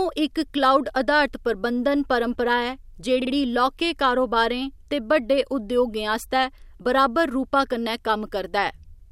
इक क्लाउड अधारत प्रबंधन परपंरा ऐ जेह्‌‌ड़ी लौह्‌‌‌के कारोबारें ते बड्डे उद्योगें आस्तै बराबर रूपा कन्नै कम्म करदा ऐ।